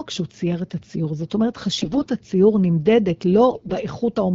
כשהוא צייר את הציור. זאת אומרת, חשיבות הציור נמדדת לא באיכות